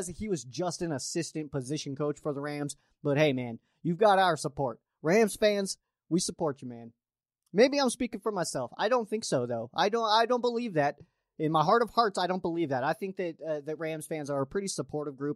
that he was just an assistant position coach for the Rams, but hey, man, you've got our support. Rams fans, we support you, man. Maybe I'm speaking for myself. I don't think so, though. I don't. I don't believe that. In my heart of hearts, I don't believe that. I think that uh, that Rams fans are a pretty supportive group